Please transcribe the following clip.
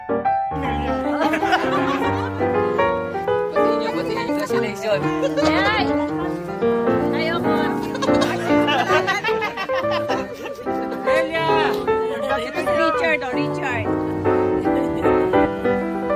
yun. Ay! Ayoko. Elia! Ito si Richard o, oh, Richard.